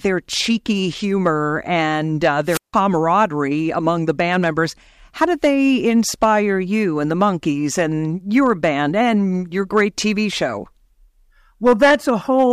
their cheeky humor and uh, camaraderie among the band members, how did they inspire you and the Monkees and your band and your great TV show? Well, that's a whole